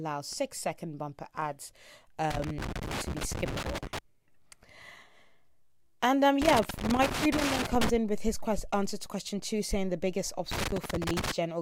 allows six second bumper ads um, to be skippable. And um, yeah, Mike Friedman then comes in with his quest- answer to question two, saying the biggest obstacle for lead gen